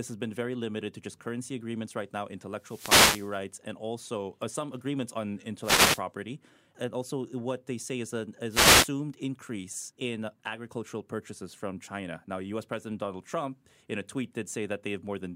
this has been very limited to just currency agreements right now, intellectual property rights, and also uh, some agreements on intellectual property. And also, what they say is a, is a resumed increase in agriculture agricultural purchases from China. Now, U.S. President Donald Trump, in a tweet, did say that they have more than